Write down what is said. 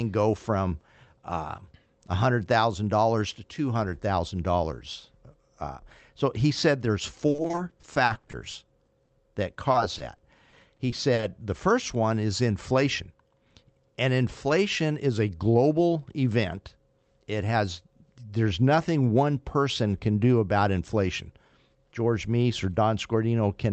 go from uh, $100,000 to $200,000. Uh, so he said there's four factors that cause that. He said the first one is inflation. And inflation is a global event. It has there's nothing one person can do about inflation. George Meese or Don Scordino